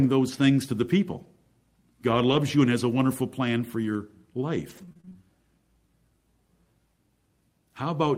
those things to the people. God loves you and has a wonderful plan for your life. How about